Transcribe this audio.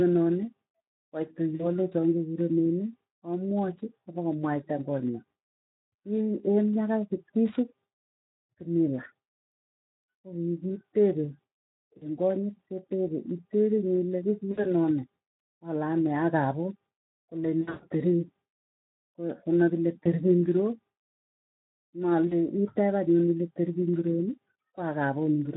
nee koit olii kolechon kikurenen nee amwachi kopokomwaita eng konwai. En yakai kotkesup kimila kokikitepe eng konyit ketepee itepee inyee ile kikurenoo nee? Alee anee akapon kolee inee aateriki konekile terikin kiroi komalei itep anyun ile tiriki ingironii koakapoon ingiron?